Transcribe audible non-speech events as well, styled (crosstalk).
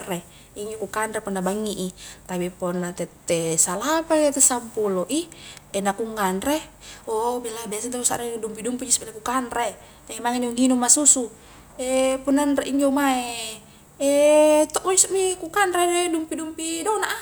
iyanjo ku kanre punna bangngi i tapi punna tette salapang i tette sampulo i (hesitation) na ku nganre ouh bela biasa intu ku sakaring dumpi-dumpi ji (unintelligible) (hesitation) maing injo nginung ma susu, (hesitation) punna anre injo mae (hesitation) (unintelligible) ku kanre dumpi-dumpi dona'a.